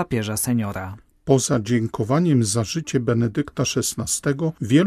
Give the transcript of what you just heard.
papieża seniora. Poza dziękowaniem za życie Benedykta XVI, wielu